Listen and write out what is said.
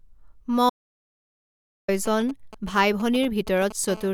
ছয়জন ভাই ভনীৰ ভিতৰত